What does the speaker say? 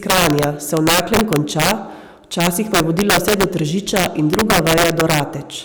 Kranja, se v Naklem konča, včasih pa je vodila vse do Tržiča in druga veja do Rateč.